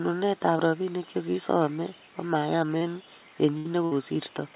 kakonunetab robinik che kisomei ko mayem eng' kenyi ne kosirtoi